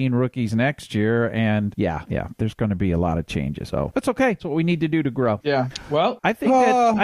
rookies next year, and yeah, yeah, there's going to be a lot of changes. So that's okay. It's what we need to do to grow. Yeah. Well, I think uh, that